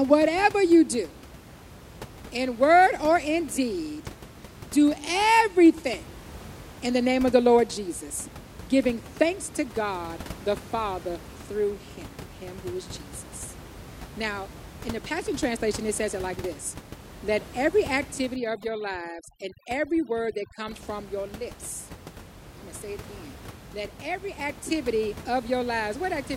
whatever you do, in word or in deed, do everything in the name of the Lord Jesus, giving thanks to God the Father through him, him who is Jesus. Now, in the Passion Translation, it says it like this Let every activity of your lives and every word that comes from your lips, I'm going to say it again. Let every activity of your lives, what activity?